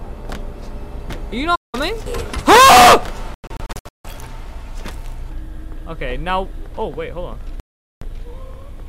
Are you not coming? okay, now... Oh, wait, hold on.